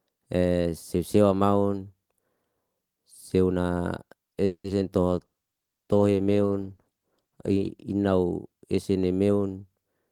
e seusewan maun seunna ezen toat toemeon i inau esenemeon